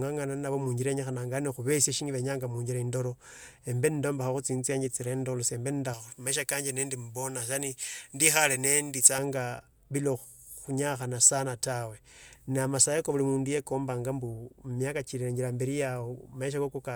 enyalala khung’ang’ana nabo endah ndikhari nenditsanga bila khunyakhanga tawe na amasayo yobuli mundu osayanga mbu